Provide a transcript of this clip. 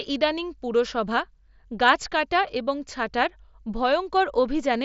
ইদানীং, পুরসভা, গাছ, কাটা, এবং ছাঁটার ভয়ঙ্কর অভিযানে